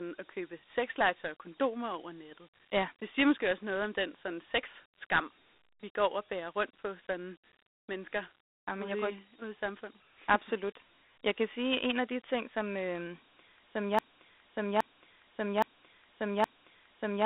sådan at købe sexlegetøj og kondomer over nettet. Ja. Det siger måske også noget om den sådan sexskam, vi går og bærer rundt på sådan mennesker Jamen, ude, jeg kunne... i, ude i samfundet. Absolut. Jeg kan sige, en af de ting, som, øh, som jeg